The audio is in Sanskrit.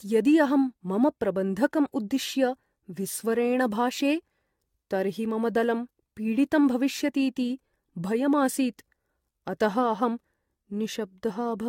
यदि अहं मम प्रबन्धकम् उद्दिश्य विस्वरेण भाषे, तर्हि मम दलं पीडितं भविष्यतीति भयम् आसीत्, अतः अहं निशब्दः अभवम्।